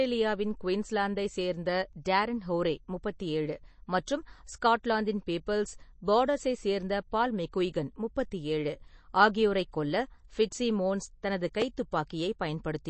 ஆஸ்திரேலியாவின் குயின்ஸ்லாந்தைச் சேர்ந்த டேரன் ஹோரே (37) மற்றும் ஸ்காட்லாந்தின் பீபிள்ஸ், பார்டர்ஸைச் சேர்ந்த பால் மெக்குய்கன் (37) ஆகியோரைக் கொல்ல ஃபிட்ஸிமோன்ஸ் தனது கைத்துப்பாக்கியைப் பயன்படுத்தினார்.